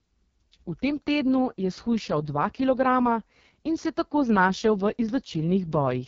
V tem tednu je shujšal dva kilograma in se tako znašel v izločilnih bojih.